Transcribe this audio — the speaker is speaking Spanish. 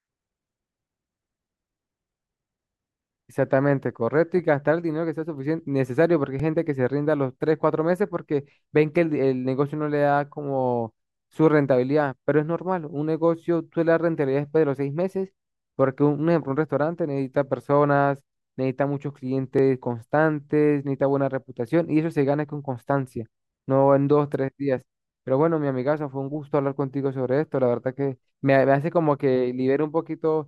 Exactamente, correcto, y gastar el dinero que sea suficiente, necesario, porque hay gente que se rinda a los 3 4 meses porque ven que el, el negocio no le da como su rentabilidad, pero es normal, un negocio suele dar rentabilidad después de los 6 meses, porque un, un ejemplo, un restaurante necesita personas, necesita muchos clientes constantes, necesita buena reputación, y eso se gana con constancia, no en dos tres días. Pero bueno, mi amigazo, fue un gusto hablar contigo sobre esto, la verdad que me, me hace como que libero un poquito